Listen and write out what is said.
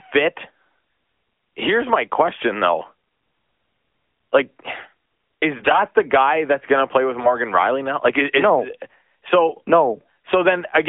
fit. Here's my question though. Like is that the guy that's going to play with Morgan Rielly now? Like, is, is no. So no. So then